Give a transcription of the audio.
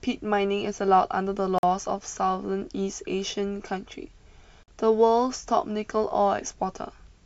pit mining is allowed under the laws of Southern east Asian country the world's top nickel ore exporter